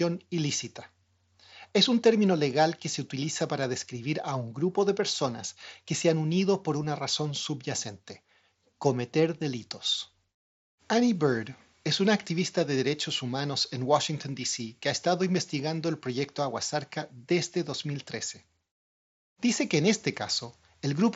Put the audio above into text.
ilícita. Es un término legal que se utiliza para describir a un grupo de personas que se han unido por una razón subyacente, cometer delitos. Annie Bird es una activista de derechos humanos en Washington, D.C., que ha estado investigando el proyecto Aguasarca desde 2013. Dice que en este caso, el grupo